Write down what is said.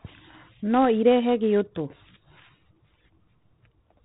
No ĩrehe ngĩũtũ.